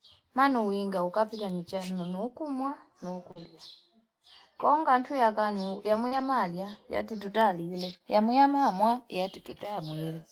nano uwinga ukumwa ngonga ntu yakanu yamu ya malya yatututalile, yamu ya mwamwa yatu tutamwile.